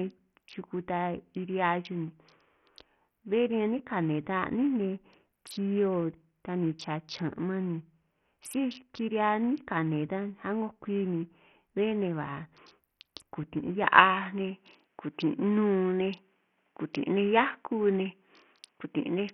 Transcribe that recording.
nej chuku ta kiri'hia chuj ni, bé riñan 'nín kane ta a'nín ej kihio ta ni cha chiñan' man ni síj kirihia 'nín kane ta a'ngo kwi ni, bé nne ba ni kutin' hia'aj nej, kutin' nnun nej, kutin' nej hiakuj nej, kutin nej